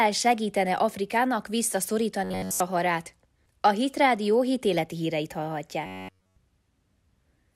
segítene Afrikának visszaszorítani a Szaharát. A Hitrádió hitéleti híreit hallhatják.